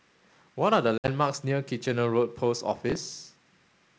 what are the landmarks near Kitchener Road Post Office